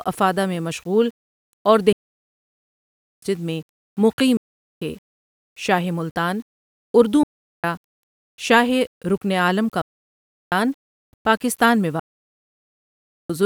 افادہ میں مشغول اور مسجد میں مقیم تھے شاہ ملتان اردو مقبرہ شاہ رکن عالم کا ملتان ، پاکستان میں بزرگ